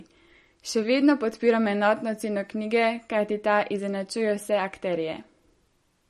"Še vedno podpiram enotno ceno knjige, kajti ta izenačuje vse akterje.